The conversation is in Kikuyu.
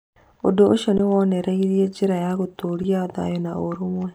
Ũndũ ũcio nĩ wonanirie njĩra ya gũtũũria thayũ na ũrũmwe.